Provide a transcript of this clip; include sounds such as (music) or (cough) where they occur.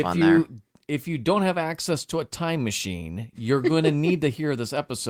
if on you, there. If you don't have access to a time machine, you're going (laughs) to need to hear this episode